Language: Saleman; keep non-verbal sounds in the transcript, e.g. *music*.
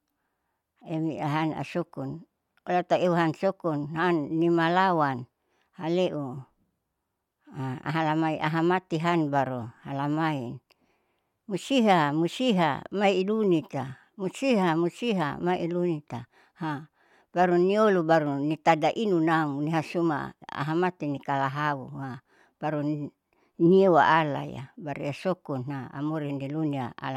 *hesitation* emi ahan asokun olatau euhan sokun han nimalawan haleu *hesitation* ahalamai ahamatihan baru halamai musiha musiha mai ilunita, musiha musiha mailunita *hesitation* baru niolu nitada inunam nihasuma ahamatin nikahau baru ni niewa alaya baru isokun amorin dilunia